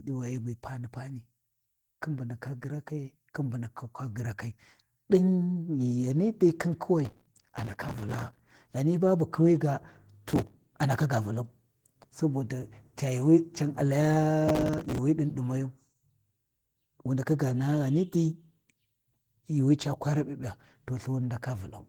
ghi ɗi va ya be pani-pani, khin bu ndaka ghirakai khin bu ndaka kwa ghirakai, din ghani dai khin kuwai a ndaka Vulaa, ghani babu kuwi ga to a ndaka ga Vulau Saboda ca yuuwi can a layaaaa yuuwi, ɗinɗimayu, wu ndaka ga naha, ghani dai yuuwi ca kwa rap’ip’ya to lthuni ndaka Valau.